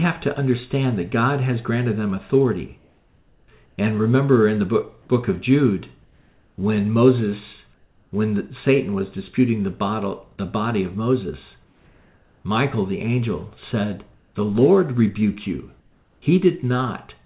have to understand that God has granted them authority. And remember in the book, book of Jude, when Moses, when the, Satan was disputing the, bottle, the body of Moses, Michael the angel said, The Lord rebuke you. He did not